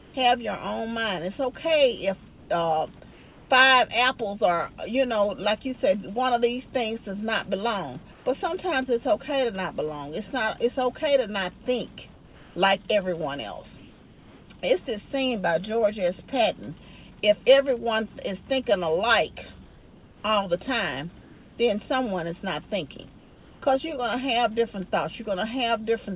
Have your own mind. It's okay if uh, five apples are, you know, like you said, one of these things does not belong. But sometimes it's okay to not belong. It's not, it's okay to not think like everyone else. It's this scene by George S. Patton. If everyone is thinking alike all the time, then someone is not thinking because you're going to have different thoughts you're going to have different